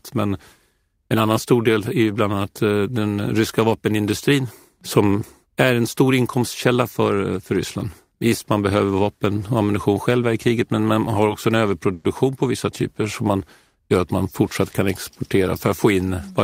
ett, men en annan stor del är ju bland annat eh, den ryska vapenindustrin som är en stor inkomstkälla för, eh, för Ryssland. Visst, man behöver vapen och ammunition själva i kriget, men man har också en överproduktion på vissa typer. som man gör att man fortsatt kan exportera för att få in